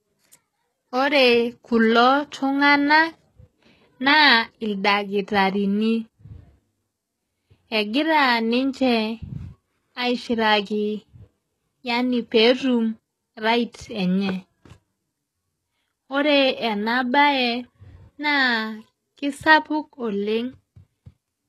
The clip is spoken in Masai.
Ore kulo tung'ana naa ildakitarini. Egira ninche aishiraki yaani pee etum right enye. Ore enaa bad naa kisapuk oleng'